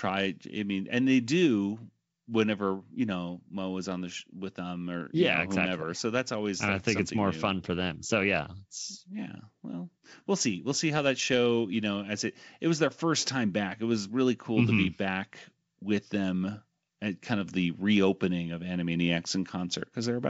Try, I mean, and they do whenever you know Mo was on the sh- with them or yeah, know, exactly. whomever. So that's always. I think it's more new. fun for them. So yeah, yeah. Well, we'll see. We'll see how that show. You know, as it it was their first time back. It was really cool mm-hmm. to be mm-hmm. back with them at kind of the reopening of Animaniacs in concert because they're about